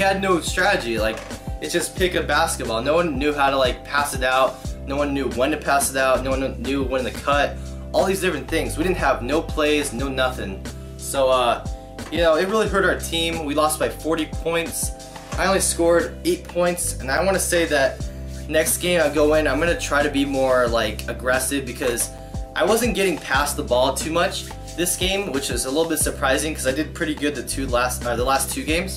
had no strategy. Like it's just pick a basketball. No one knew how to like pass it out. No one knew when to pass it out. No one knew when to cut. All these different things. We didn't have no plays, no nothing. So, uh, you know, it really hurt our team. We lost by 40 points. I only scored eight points, and I want to say that next game I go in, I'm gonna try to be more like aggressive because I wasn't getting past the ball too much this game, which is a little bit surprising because I did pretty good the two last uh, the last two games.